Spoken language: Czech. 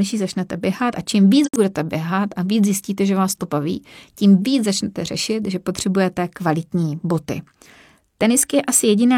začnete běhat a čím víc budete běhat a víc zjistíte, že vás to baví, tím víc začnete řešit, že potřebujete kvalitní boty. Tenisky je asi jediná